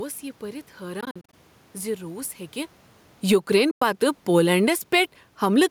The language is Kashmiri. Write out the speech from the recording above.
گوس یہ پٔرتھ حیران ز روس ہیکہِ یوکرین پتہٕ پولینڈس پیٹھ حملہٕ